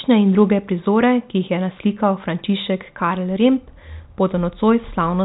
in druge prizore, ki jih je naslikal Frančišek Karl Remb, bodo nocoj slavnostno